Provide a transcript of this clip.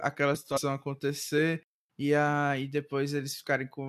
aquela situação acontecer e, aí depois eles ficarem